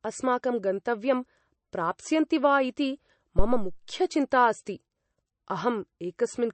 अस्माकं गन्तव्यं प्राप्स्यन्ति वा इति मम मुख्यचिन्ता अस्ति। अहं एकस्मिन्